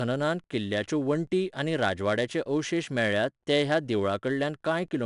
उत्खननांत किल्ल्याच्यो वण्टी आनी राजवाड्याचे अवशेश मेळ्ळ्यात ते ह्या देवळाकडल्यान कांय